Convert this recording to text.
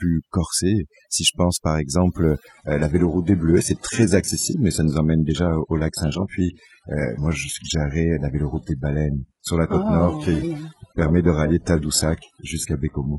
plus corsées. Si je pense par exemple euh, la véloroute des Bleuets, c'est très accessible, mais ça nous emmène déjà au, lac Saint-Jean. Puis euh, moi, je suggérerais la véloroute des Baleines sur la côte oh, nord qui hein. permet de rallier Tadoussac jusqu'à Bécomo.